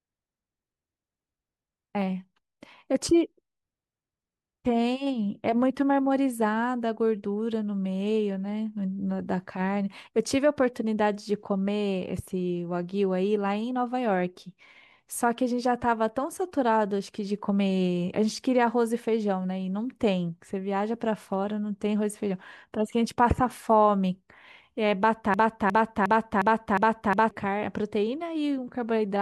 É. Eu te, Tem, é muito marmorizada a gordura no meio, né, no- na- da carne. Eu tive a oportunidade de comer esse wagyu aí lá em Nova York. Só que a gente já estava tão saturado, acho que de comer. A gente queria arroz e feijão, né? E não tem. Você viaja para fora, não tem arroz e feijão. Parece que a gente passa fome. É batata, car... proteína e um carboidrato,